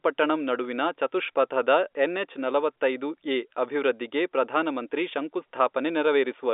ನಾಗಪಟ್ಟಣಂ ನಡುವಿನ ಚತುಷ್ಪಥದ ಎನ್ಎಚ್ ನಲವತ್ತೈದು ಎ ಅಭಿವೃದ್ಧಿಗೆ ಪ್ರಧಾನಮಂತ್ರಿ ಶಂಕುಸ್ಥಾಪನೆ ನೆರವೇರಿಸುವರು.